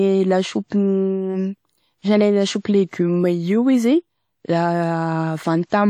lasopy ne misy gne lasopy legioma io izy, van tam